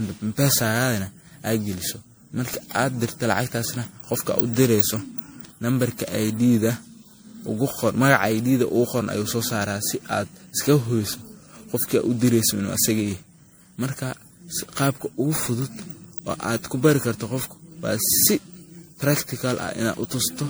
mpesagana ad geliso. Marka ad dirto lacagtasna qofka u dirayso nambarka I.Dda uguqoran magaca ugu qoran ayuu soo saara si ad iskaga hubiso qofka udirayso inuu asig yahay. marka, qaabka ugu fudud oo aad ku bari karto qofku, waa si practical ah inaa utusto